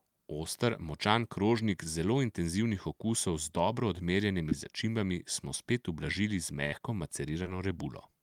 Oster, močan krožnik zelo intenzivnih okusov z dobro odmerjenimi začimbami smo spet ublažili z mehko macerirano rebulo.